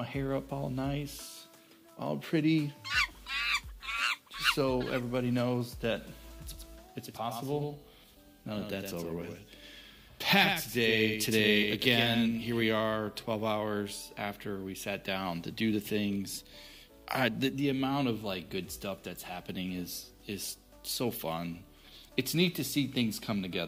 my hair up all nice, all pretty. Just so everybody knows that it's, it's possible. Now that that's over with. Packed day today. Again, here we are 12 hours after we sat down to do the things. I, the, the amount of like good stuff that's happening is, is so fun it's neat to see things come together.